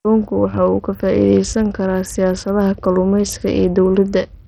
Kalluunku waxa uu ka faa'iidaysan karaa siyaasadaha kalluumaysiga ee dawladda.